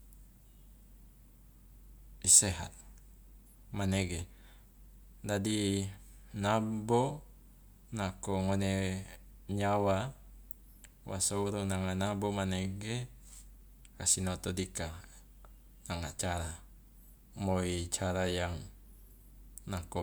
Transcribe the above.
I sehat, manege. Dadi nabo nako ngone nyawa wa souru nanga nabo manege ka sinoto dika nanga cara, moi cara yang nako